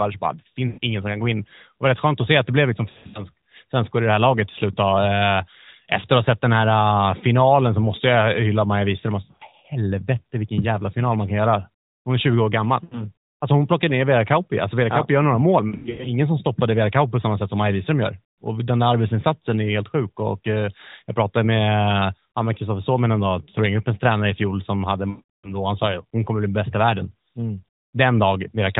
bara, det finns ingen som kan gå in. Det var rätt skönt att se att det blev liksom fyra svensk, svenskor i det här laget till slut. Då. Eh, efter att ha sett den här eh, finalen så måste jag hylla Maja Wiström och sa helvete vilken jävla final man kan göra. Hon är 20 år gammal. Alltså hon plockade ner Vera Kauppi. Alltså Vera ja. Kauppi gör några mål, men det är ju ingen som stoppade Vera Kauppi på samma sätt som Maja Wiström gör. Och den där arbetsinsatsen är helt sjuk. Och, eh, jag pratade med Anna-Kristoffer Suominen, Thorengruppens tränare i fjol, som hade då. Han sa att hon kommer bli bäst i världen. Mm. Den dag Vera